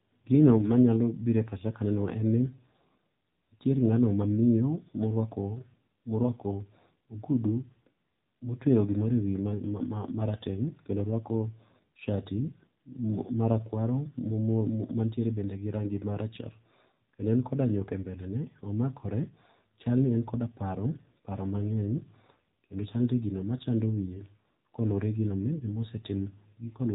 Gino manyalo biro epacha ka aneno en ni, nitiere ng'ano ma miyo morwako, morwako ogudu motweyo gimoro ewiye marateng' kendo orwako shati marakwaro mo mo matiere bende gi rangi marachar. Kendo en koda nyuka e mbelene, omakore chalni en koda paro, paro mang'eny kendo chalni nitie gino machando wiye koluore gi gino maybe mosetiom gi kolure